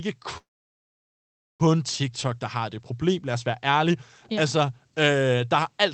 kun TikTok, der har det problem, lad os være ærlige. Yeah. Altså, øh, der har altid